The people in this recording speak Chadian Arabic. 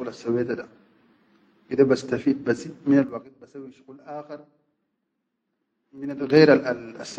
assawweta da gide bastafeed bazid minal waqit basawwai shuqul akhair qairal al